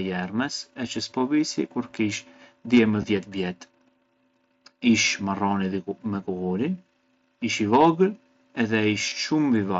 Ermes e çë spovisi kur kish dyemëdhjetë vjet, ish marroni me kullurin, ish i vogël e ish shumë